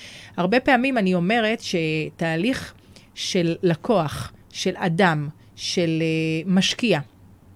הרבה פעמים אני אומרת שתהליך של לקוח, של אדם, של uh, משקיע,